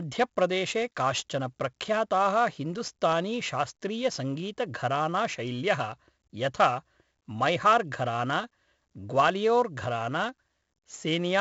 मध्यप्रदेशे काश्चन प्रख्याताः हिन्दुस्तानीशास्त्रीयसङ्गीतघरानाशैल्यः, यथा मैहार्घराना, ग्वालियोर्घराना,